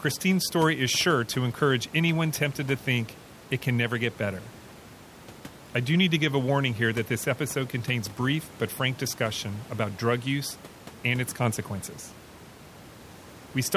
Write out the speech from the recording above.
Christine's story is sure to encourage anyone tempted to think it can never get better. I do need to give a warning here that this episode contains brief but frank discussion about drug use and its consequences. We